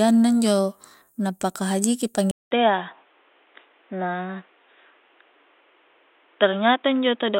ganna injo na paka haji ki pangittea na ternyata injo todo